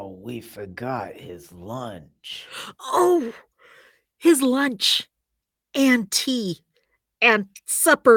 we forgot his lunch. Oh, his lunch and tea and supper,